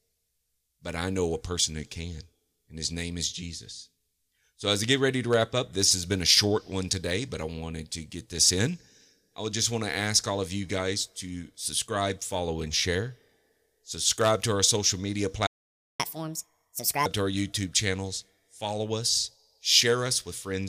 But I know a person that can, and his name is Jesus. So as I get ready to wrap up, this has been a short one today, but I wanted to get this in. I would just want to ask all of you guys to subscribe, follow, and share. Subscribe to our social media platforms. Subscribe to our YouTube channels. Follow us. Share us with friends